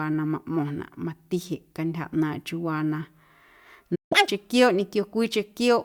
na maꞌmo̱ⁿnaꞌ mati cantyja ꞌnaaⁿꞌ chiuuwaa na ntꞌomcheⁿ quiooꞌ ñequio cwiicheⁿ quiooꞌ